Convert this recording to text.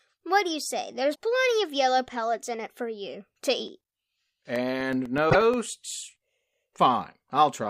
What do you say? There's plenty of yellow pellets in it for you to eat. And no ghosts? Fine, I'll try.